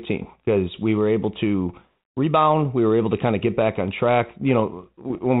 team because we were able to rebound, we were able to kind of get back on track. You know, when